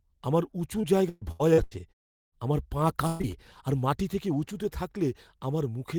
আমার উঁচু জায়গার ভয় আছে। আমার পা কাঁপে আর মাটি থেকে উঁচুতে থাকলে আমার মুখের